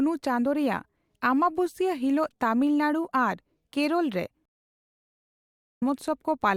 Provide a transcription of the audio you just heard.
ᱪᱟᱸᱫᱳ ᱨᱮᱭᱟᱜ ᱟᱸᱵᱟᱵᱟᱹᱥᱤᱭᱟᱹ ᱦᱤᱞᱳᱜ ᱛᱟᱢᱤᱞᱱᱟᱲᱩ ᱟᱨ ᱠᱮᱨᱚᱞ ᱨᱮ ᱡᱚᱱᱢᱳᱛᱥᱚᱵᱽ ᱠᱚ